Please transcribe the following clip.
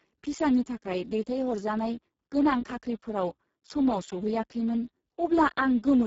भिसानि थाखाय दैथायहरजानाय गोनां खाख्रिफोराव समाव सौहैयाखैमोन अब्ला आं